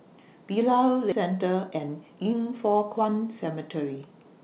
Bilal Lane Centre and Yin Foh Kuan Cemetery